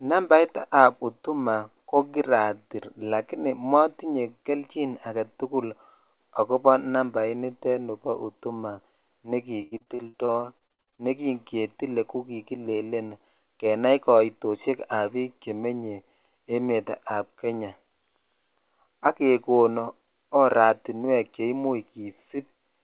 nambait ab huduma ko kiratiil lagini motinye kelchin agetugul akobo nambait niteet nebo huduma negigitildoo, negingetile ko kigilelen kenaii koitoshek ab biik chemenye emeet ab kenya ak kegonu oratinweek cheimuche kesuub